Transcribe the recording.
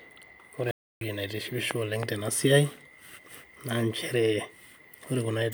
Ore naitishipisho oleng' tenasiai naa nchere ore kuna